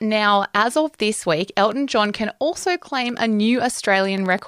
now, as of this week, Elton John can also claim a new Australian record